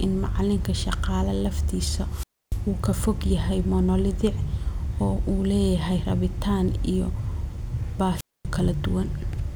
in macalinka 'shaqaale' laftiisa uu ka fog yahay monolithic oo uu leeyahay rabitaan iyo baahiyo kala duwan.